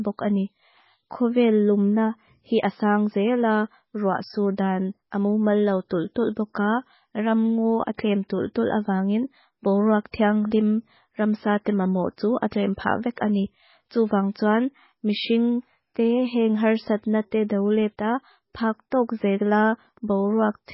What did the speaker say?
boka ani. Kove lumna hi asang zeela ruak sudan, amu melaw tul tul boka, ramngu atleem tul tul avangin, boruak thiang dim ramsaate mamotsu atleem pavek ani. Tuvang tuan mishing te heng harsadnate dauleta, pak tok zeela boruak